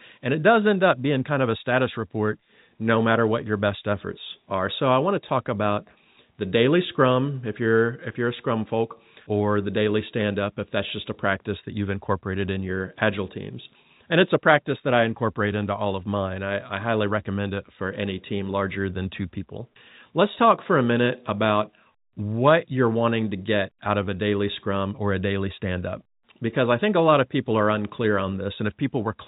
And it does end up being kind of a status report, no matter what your best efforts are. So I want to talk about the daily scrum if you're if you're a scrum folk or the daily stand up if that's just a practice that you've incorporated in your agile teams and it's a practice that I incorporate into all of mine. I, I highly recommend it for any team larger than two people. Let's talk for a minute about what you're wanting to get out of a daily scrum or a daily stand up because I think a lot of people are unclear on this. And if people were